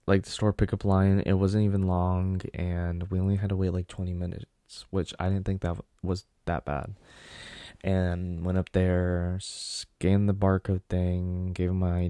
like the store pickup line, it wasn't even long, and we only had to wait like 20 minutes, which I didn't think that was that bad. And went up there, scanned the barcode thing, gave him my